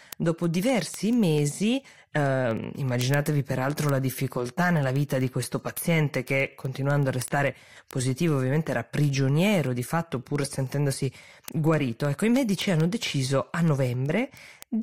dopo diversi mesi, eh, immaginatevi peraltro la difficoltà nella vita di questo paziente che continuando a restare positivo ovviamente era prigioniero di fatto pur sentendosi guarito. Ecco, i medici hanno deciso a novembre